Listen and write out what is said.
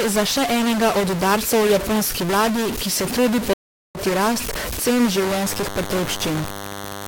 za še enega od udarcev japonski vladi, ki se trudi povišati rast cen življenjskih potrebščin.